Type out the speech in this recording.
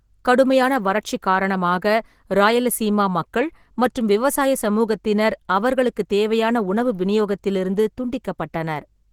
கடுமையான வறட்சி காரணமாக, ராயலசீமா மக்கள் மற்றும் விவசாய சமூகத்தினர், அவர்களுக்குத் தேவையான உணவு விநியோகத்திலிருந்து துண்டிக்கப்பட்டனர்.